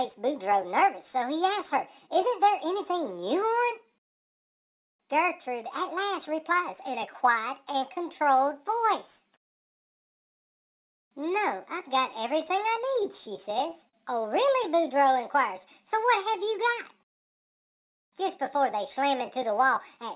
Boudreaux nervous, so he asks her, Isn't there anything new on? Gertrude at last replies in a quiet and controlled voice. No, I've got everything I need, she says. Oh, really? Boudreaux inquires. So what have you got? Just before they slam into the wall at